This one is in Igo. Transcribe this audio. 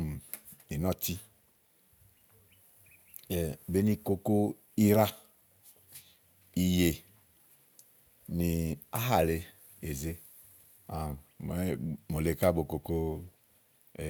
nì nɔ́ɔ̀tí be ni koko iɖa ìyè nì áhà lèe éze mòole ká bo koko